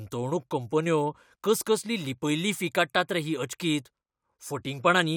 गुंतवणूक कंपन्यो कसकसली लिपयल्ली फी काडटात ही अचकीत? फटिंगपणां न्ही